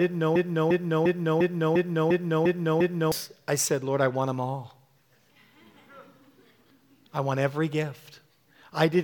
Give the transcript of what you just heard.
didn't know gifts i said lord i want them all I want every gift. I didn't